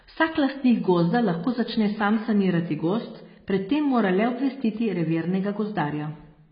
Vsak lastnik gozda lahko začne sam sanirati gozd, pred tem mora le obvestiti revirnega gozdarja.